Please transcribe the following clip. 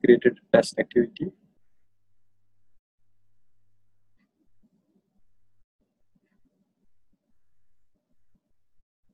created test activity